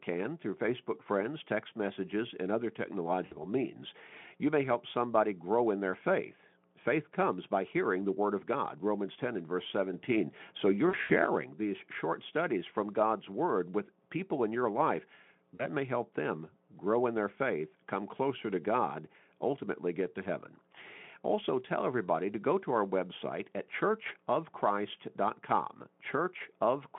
can through Facebook friends, text messages, and other technological means. You may help somebody grow in their faith Faith comes by hearing the Word of God, Romans 10 and verse 17. So you're sharing these short studies from God's Word with people in your life that may help them grow in their faith, come closer to God, ultimately get to heaven. Also, tell everybody to go to our website at churchofchrist.com,